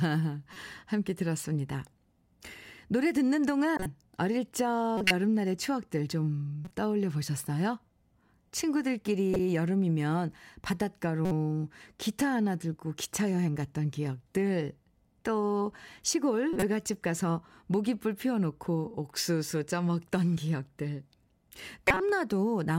함께 들었습니다. 노래 듣는 동안 어릴 적 여름날의 추억들 좀 떠올려 보셨어요? 친구들끼리 여름이면 바닷가로 기타 하나 들고 기차 여행 갔던 기억들 또 시골 외갓집 가서 모깃불 피워놓고 옥수수 쪄먹던 기억들 땀나도 나무